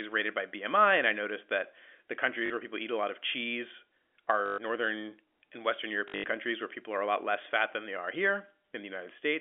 rated by BMI. And I noticed that the countries where people eat a lot of cheese are Northern and Western European countries where people are a lot less fat than they are here in the United States.